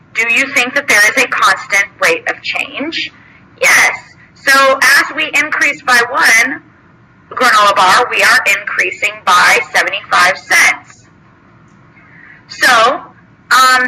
do you think that there is a constant rate of change? Yes. So, as we increase by 1 granola bar, we are increasing by 75 cents. So, um,